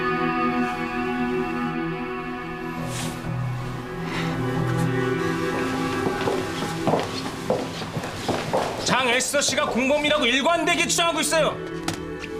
장엘서 씨가 공범이라고 일관되게 주장하고 있어요.